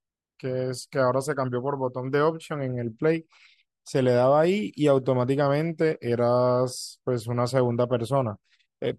que es que ahora se cambió por botón de option en el play, se le daba ahí y automáticamente eras pues una segunda persona. Eh,